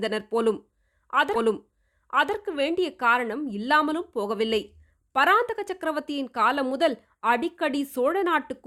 போலும் அதற்கு வேண்டிய காரணம் இல்லாமலும் போகவில்லை பராந்தக சக்கரவர்த்தியின் காலம் முதல் அடிக்கடி சோழ நாட்டுக்கும்